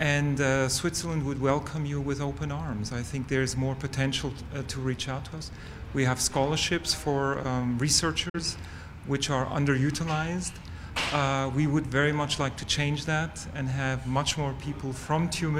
and uh, Switzerland would welcome you with open arms. I think there's more potential uh, to reach out to us. We have scholarships for um, researchers which are underutilized. Uh, we would very much like to change that and have much more people from Tyumen